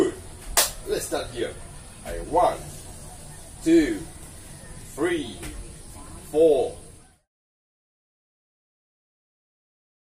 Let's start here. Right, one, two, three, four, five, six,